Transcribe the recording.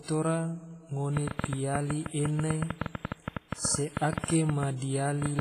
tora ngone tiali ene se ake ma diali